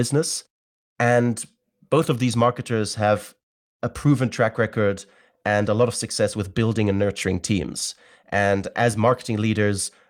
business. And both of these marketers have a proven track record and a lot of success with building and nurturing teams. And as marketing leaders,